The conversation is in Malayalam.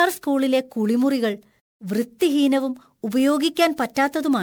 സ്‌കൂളിലെ കുളിമുറികൾ വൃത്തിഹീനവും ഉപയോഗിക്കാൻ പറ്റാത്തതുമാണ്.